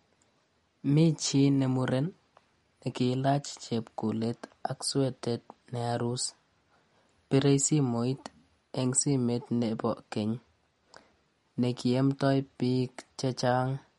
Mi chii ne muren ne kilach chepkulet ak swetet ne arus, birei simoit eng simeet nebo keny, ne kiamdoi biik che chang.